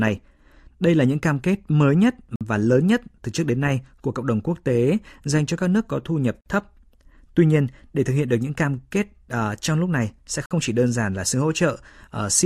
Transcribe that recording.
này – đây là những cam kết mới nhất và lớn nhất từ trước đến nay của cộng đồng quốc tế dành cho các nước có thu nhập thấp. Tuy nhiên, để thực hiện được những cam kết uh, trong lúc này sẽ không chỉ đơn giản là sự hỗ trợ uh, xin